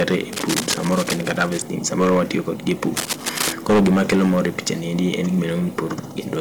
kata e pur, samoro ok en kata harvesting, samoro watiyo kodgi e pur. Koro gima kelo mor e picha niendi en gima iluongo pur kendo